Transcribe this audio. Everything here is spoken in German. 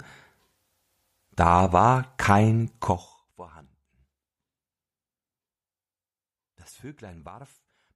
da war kein Koch vorhanden. Das Vöglein warf